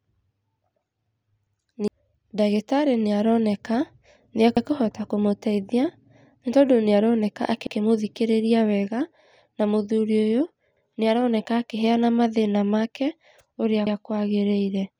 Ndagĩtarĩ nĩ aroneka nĩ akũhota kũmũteithia nĩ tondũ nĩ aroneka akĩmũthikĩrĩria na mũthuri ũyũ nĩ aroneka akĩheana mathĩna make ũrĩa kwagĩrĩire.